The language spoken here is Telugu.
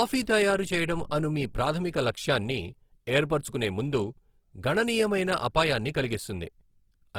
కాఫీ తయారు చేయడం అను మీ ప్రాథమిక లక్ష్యాన్ని ఏర్పరచుకునే ముందు, గణనీయమైన అపాయాన్ని కలిగిస్తుంది,